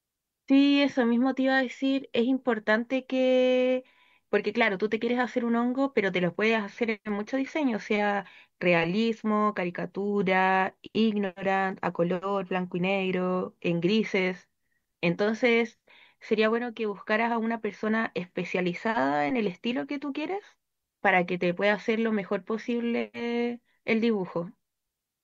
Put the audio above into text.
Sí, eso mismo te iba a decir, es importante que, porque claro, tú te quieres hacer un hongo, pero te lo puedes hacer en mucho diseño, o sea, realismo, caricatura, ignorant, a color, blanco y negro, en grises. Entonces, sería bueno que buscaras a una persona especializada en el estilo que tú quieres para que te pueda hacer lo mejor posible eh, el dibujo.